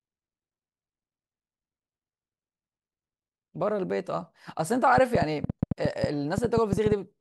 بره البيت اه اصل انت عارف يعني آه، الناس اللي بتاكل فسيخ دي بت-